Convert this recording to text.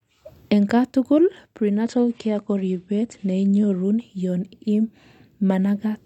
en katugul: prenatal care ko ripet neinyoru yon imanagat